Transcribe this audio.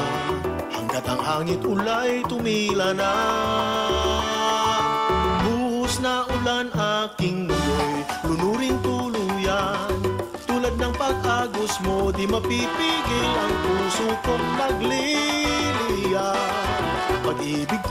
Hanggat ang hangit ulay tumila na Buhos na ulan aking muloy Lunurin tuluyan Tulad ng pag-agos mo Di mapipigil ang puso kong nagliliya Pag-ibig